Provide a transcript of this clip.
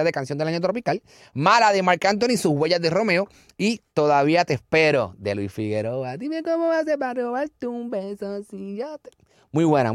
de canción del año tropical. Mala de Marc Anthony, Sus huellas de Romeo. Y Todavía te espero de Luis Figueroa. Dime cómo vas para robarte un beso Muy buena,